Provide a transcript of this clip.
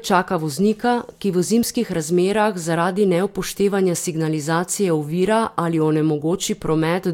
čaka voznika, ki v zimskih razmerah zaradi neupoštevanja signalizacije ovira ali onemogoči promet